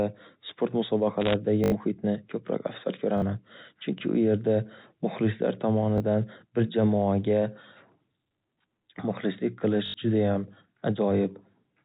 sport musobaqalaridagi muhitni ko’proq afzal ko’raman, chunki u yerda muxlislar tomonidan bir jamoaga muxlislik qilish judayam ajoyib